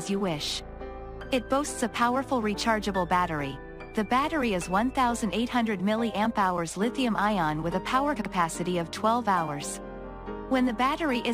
as you wish. It boasts a powerful rechargeable battery, the battery is 1,800 mAh lithium-ion with a power capacity of 12 hours. When the battery